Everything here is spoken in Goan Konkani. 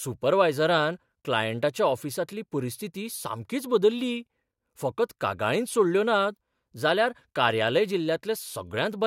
सुपरवायझरान क्लायंटाच्या ऑफिसांतली परिस्थिती सामकीच बदल्ली, फकत कागाळींच सोडयल्यो नात, जाल्यार कार्यालय जिल्ल्यांतलें सगळ्यांत